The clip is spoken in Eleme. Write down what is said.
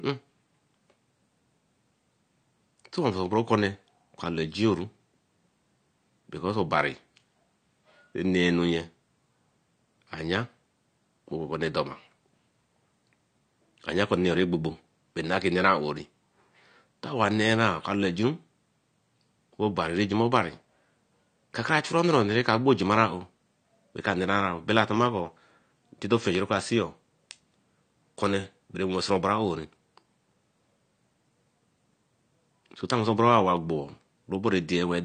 towesobo okone konejwru doma obari ene enuye ayan brakonne doma ba ayan ko okonne ragbogb bah nnah ke ene aowe tin owanera okloejiru obari rejima obari kakai chura nonne wa agbo jima aowe wey ko neme aowe damakor intito okukefeji ray ka seyo corne rah wesiruboru aowe owagbo egboro dey weeh